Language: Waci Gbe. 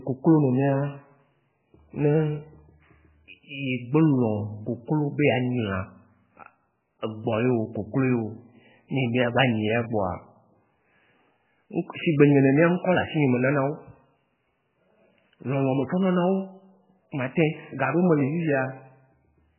koklo nenea, ne, ye gbe lɔ̃ koklo be ya nyi lã, egbɔ yeo, koklo yeo, ne ebe ya gba nyi ya kpoa, ŋ-sh- shigbe nyĩ nenea, ŋ'kɔ le ashinye me nanawo. lɔ̃lɔ̃ me tsɔ nanawo, matin, gaɖeomɛ le fifia,